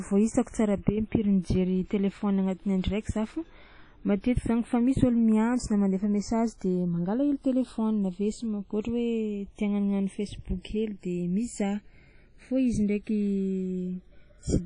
voaisako tsara be impiry mijery telefaonina agnatin'ny andro raiky za fa matetiky zany kofa misy olo miantso na mandefa mesazy de mangala hely telefaonina avy eo sy mo- ohatra hoe tia hagnanognano facebook hely de mizaha fô izy ndraiky tsy